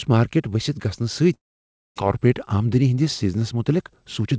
market ؤستھ گژھنہٕ سۭتۍ کارپوریٹ آمدنی ہنٛدس سیزنس متعلق سونچتھ